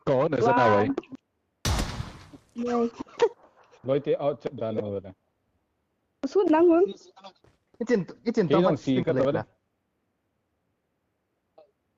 Có nữa sao nào vậy? Lối thì ở chợ đàn ở đây. Suốt nắng luôn. Cái chuyện cái chuyện tao mà xin cái đấy là.